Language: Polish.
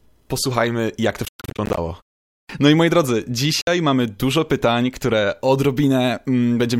posłuchajmy, jak to wszystko wyglądało. No i moi drodzy, dzisiaj mamy dużo pytań, które odrobinę mm, będziemy